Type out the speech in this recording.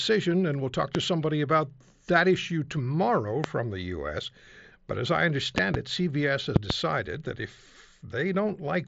decision, and we'll talk to somebody about that issue tomorrow from the U.S. But as I understand it, CVS has decided that if they don't like